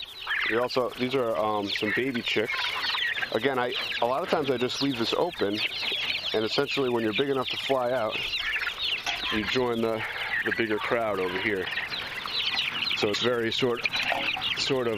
You also, these are um, some baby chicks. Again, I a lot of times I just leave this open, and essentially when you're big enough to fly out, you join the, the bigger crowd over here. So it's very sort sort of